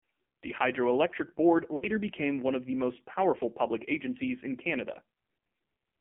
The Hydro-Electric Board later became one of the most powerful public agencies in Canada.